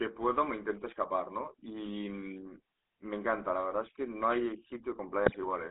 que puedo me intento escapar, ¿no? Y mm, me encanta, la verdad es que no hay sitio con playas iguales,